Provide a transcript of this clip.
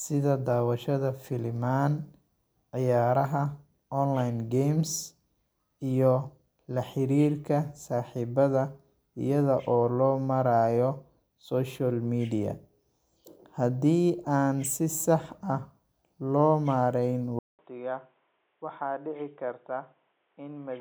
sida daawashada filimaan, ciyaaraha online games, iyo la xiriirka saaxiibada iyada oo loo marayo social media. Haddii aan si sax ah loo maareyn waqtiga, waxaa dhici karta in